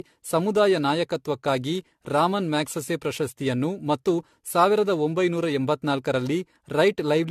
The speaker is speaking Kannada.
ಸಮುದಾಯ ನಾಯಕತ್ವಕ್ಕಾಗಿ ರಾಮನ್ ಮ್ಯಾಗ್ಸೆಸೆ ಪ್ರಶಸ್ತಿಯನ್ನು ಮತ್ತು ಸಾವಿರದ ಒಂಬೈನೂರ ಎಂಬತ್ನಾಲ್ಕರಲ್ಲಿ ರೈಟ್